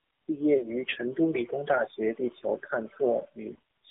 毕业于成都理工大学地球探测与信